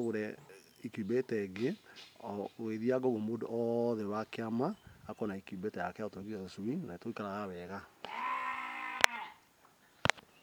tũgũre incubator ĩngĩ, o gũgĩthianga o ũguo mũndũ wothe wa kĩama akorwo na incubator yake ya gũtũrĩkithia tũcui. Na nĩ turutaga wega.